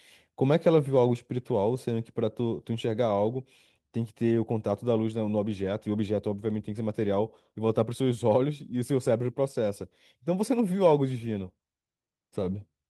Como é que ela viu algo espiritual, sendo que para tu, tu enxergar algo, tem que ter o contato da luz no no objeto, e o objeto, obviamente, tem que ser material e voltar para os seus olhos e o seu cérebro processa. Então você não viu algo divino, sabe?